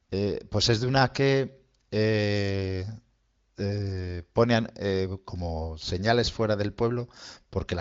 Eh, pues es de una que eh, eh, pone an- eh, como señales fuera del pueblo porque la